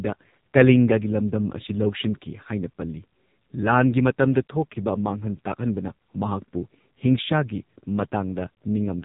ꯀꯂꯤꯡꯒꯒꯤ ꯂꯝꯗꯝ ꯑꯁꯤ ꯂꯧꯁꯤꯟꯈꯤ ꯍꯥꯢꯅ ꯄꯜꯂꯤ꯫ ꯂꯥꯟꯒꯤ ꯃꯇꯝꯗ ꯊꯣꯛꯈꯤꯕ ꯃꯥꯡꯍꯟ ꯇꯥꯛꯍꯟꯕꯅ ꯃꯍꯥꯛꯄꯨ ꯍꯤꯡꯁꯥꯒꯤ ꯃꯇꯥꯡꯗ ꯅꯤꯉꯝꯗꯕ